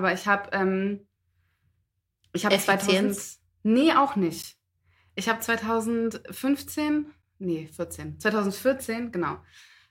ich habe ähm, ich habe 2000 Nee, auch nicht. Ich habe 2015, nee, 14. 2014, genau,